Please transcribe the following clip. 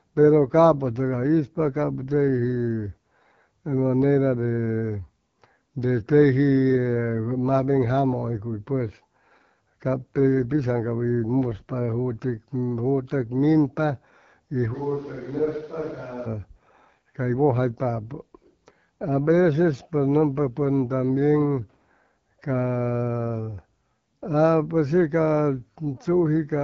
Pero capʉtʉgay hʉy ispa cay manera de teji maj bien jamaʉycuy pues cap te pitzaŋ cap hʉy muspa juti jutʉk minpa y jutʉk nʉcspa ca cay wʉjaypapʉ aveces pʉj nʉmpa pʉn tambien ca pues shi ca tzuji ca